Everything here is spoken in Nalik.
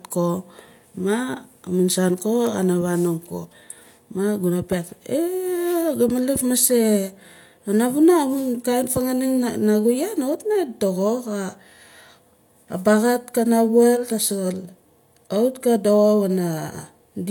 ko ma amun saan ko kana vanong ko ma guna piaat eh ga maa luf maase pana vuna amun kain fanganing naa gu vaan kawit na doxo. A baaxat kana waal tasol kawit na doxo wana di